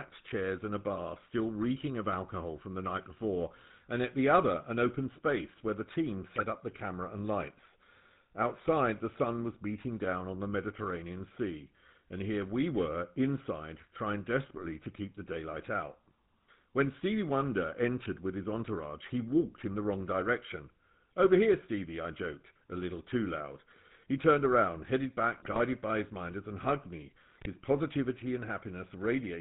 chairs and a bar, still reeking of alcohol from the night before, and at the other, an open space where the team set up the camera and lights. Outside, the sun was beating down on the Mediterranean Sea, and here we were, inside, trying desperately to keep the daylight out. When Stevie Wonder entered with his entourage, he walked in the wrong direction. Over here, Stevie, I joked, a little too loud. He turned around, headed back, guided by his minders, and hugged me, his positivity and happiness radiating